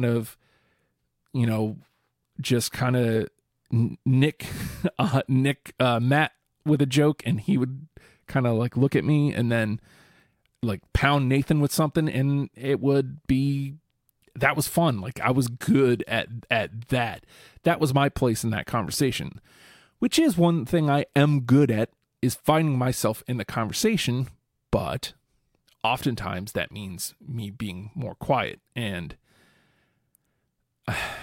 of you know just kind of nick uh, nick uh, Matt with a joke and he would kind of like look at me and then like pound Nathan with something and it would be that was fun. Like I was good at at that. That was my place in that conversation. Which is one thing I am good at is finding myself in the conversation, but oftentimes that means me being more quiet and uh,